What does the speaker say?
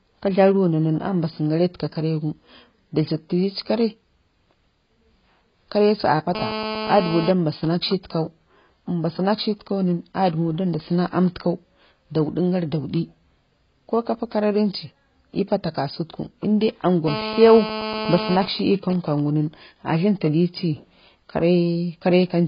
ka dlam runna nən aa mbasən gara ii fəkau karre gu da zəktu dici karre, karre ci aa paatan aa dəmu dan mbasu nakshi ii təkau da mbasu nakshi təkau nan aa dəmu da shi naa aamgu təkau dan da wuɗin gara da wuɗi ko ka paa karrarən ci ii paata ka sutuku inde angwam tləw mbasunakshi ii kunu kamgu nən aa dləmfadici karre karre kanci.